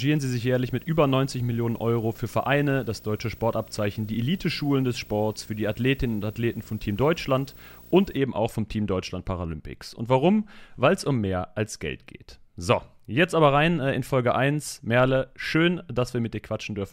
sie sich jährlich mit über 90 Millionen Euro für Vereine, das deutsche Sportabzeichen, die Eliteschulen des Sports, für die Athletinnen und Athleten von Team Deutschland und eben auch vom Team Deutschland Paralympics. Und warum? Weil es um mehr als Geld geht. So, jetzt aber rein äh, in Folge 1. Merle, schön, dass wir mit dir quatschen dürfen.